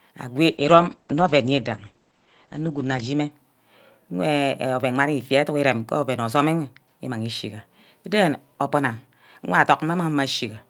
ago irome nne oven widaghi anor good na ashime mme oven wor ari nne fait aduck erem ke oven osume nwe imangi eshi then orbuna mga aduck mme amang ashige,